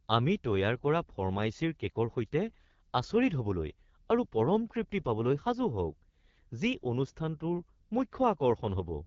আমি তৈয়াৰ কৰা ফৰ্মাইচীৰ কে'কৰ সৈতে আচৰিত হ'বলৈ আৰু পৰম তৃপ্তি পাবলৈ সাজু হওক যি অনুষ্ঠানটোৰ মুখ্য আকৰ্ষণ হ’ব।